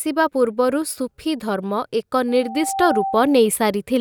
ଆସିବା ପୂର୍ବରୁ ସୁଫିଧର୍ମ ଏକ ନିର୍ଦ୍ଦିଷ୍ଟ ରୂପ ନେଇ ସାରିଥିଲା